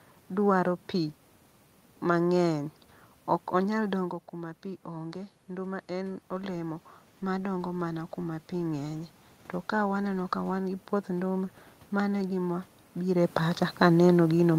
dwaro pi mang'eny, ok onyal dongo kuma pi onge. Nduma en olemo ma dongo mana kuma pi ng'enye, to ka waneno ka wan gi puoth nduma. Mano e gima bire pacha kaneno gino